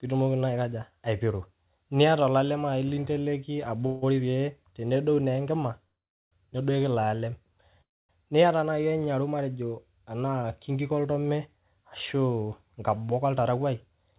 piitumoki naa aikoja, aipiru nieta olalaem ninteleki abori pee tenedeu naa enkima, nedoki ilo lalem, nieta naii enyaru matejo enaa kee enkik oltome ashuu nkabobok oltarakwai,